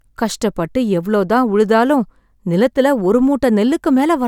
கஷ்டப்பட்டு எவ்ளோ தான் உழுதாலும் , நிலத்துல ஒரு மூட்டை நெல்லுக்கு மேல